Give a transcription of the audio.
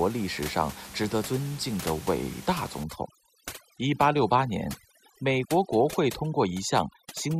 历史上值得尊敬的伟大总统。一八六八年，美国国会通过一项星